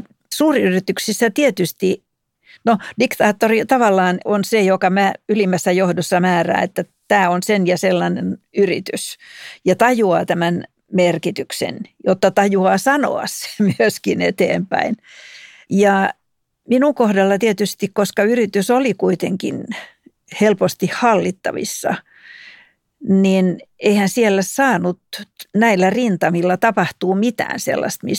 suuryrityksissä tietysti No diktaattori tavallaan on se, joka mä, ylimmässä johdossa määrää, että tämä on sen ja sellainen yritys ja tajuaa tämän merkityksen, jotta tajuaa sanoa se myöskin eteenpäin. Ja minun kohdalla tietysti, koska yritys oli kuitenkin helposti hallittavissa, niin eihän siellä saanut näillä rintamilla tapahtuu mitään sellaista, mistä